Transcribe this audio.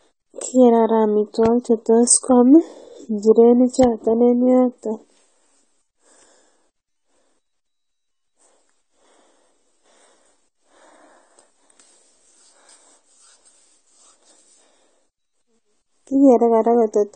kegere kora amitwakik chetos kwam injirenik choton en yotonkigere gotkotos